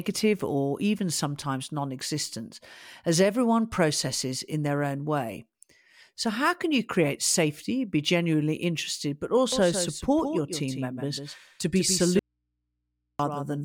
negative or even sometimes non existent, as everyone processes in their own way. So, how can you create safety, be genuinely interested, but also support your team members to be solution rather than